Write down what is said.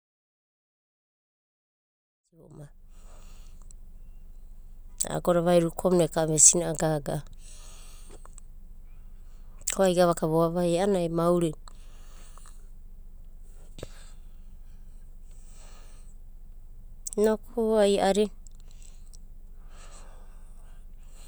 gavada koi no vogava vo ra'asi vomai. agoda vaida ukomna ve sina'e gaga. ko ai gavaka vovavai'a ana maurina. i'noku a'adi.